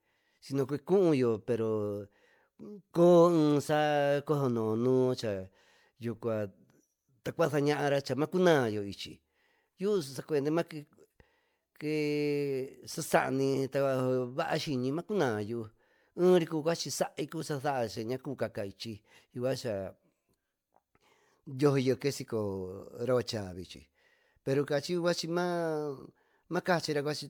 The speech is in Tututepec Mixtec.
cuuyo pero coo ensa cosonoo nuú chaa yucua tacua sañaará cha macunayo vichy yuu sacuendo make saany baa skiyñi macunayu ery cuby cuesaáy cubo sa saá chañacubi cacaichy yucua cha yoso yeky soy coyo racuacha vichy pero cachy macachyra cuachi